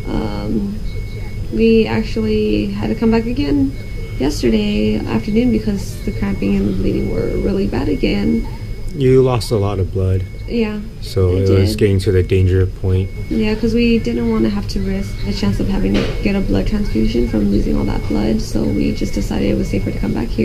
um, we actually had to come back again yesterday afternoon because the cramping and the bleeding were really bad again. You lost a lot of blood. Yeah. So I it did. was getting to the danger point. Yeah, because we didn't want to have to risk the chance of having to get a blood transfusion from losing all that blood. So we just decided it was safer to come back